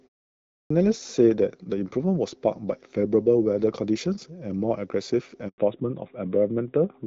analysts said that the improvement was sparked by favourable weather conditions and more aggressive enforcement of environmental